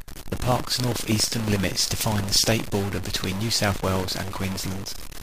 The park's north-eastern limits define the state border between New South Wales and Queensland.